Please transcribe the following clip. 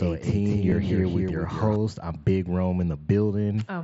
18. You're here with your host. I'm Big Rome in the building. I'm